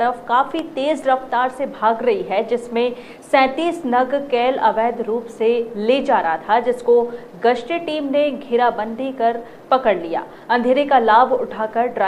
तरफ काफ़ी तेज़ रफ्तार से भाग रही है जिसमें सैंतीस नग केल अवैध रूप से ले जा रहा था जिसको गश्ती टीम ने घेराबंदी कर पकड़ लिया अंधेरे का लाभ उठाकर